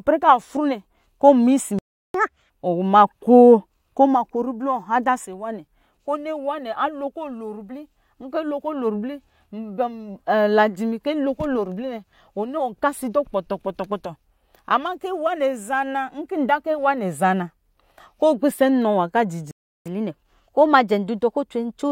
ipɛrɛ kɔ afru nɛ kɔ ɔma isimi wɔ ɔma ko nako riblo nawa nɛ kɔ ɔni awa nɛ alo kɔ alo wɔ ribli lajimi kɔ alo kɔ lowɔ ribli nɛ ɔ kasɔ idɔ kpɔtɔ kpɔtɔ nkɔ nda kɔ awa nɛ aza na kɔ ɔ pisɛ nnɔ nwa kɔ ajijili nɛ kɔ ɔma jɛn dudɔ kɔ cwencoo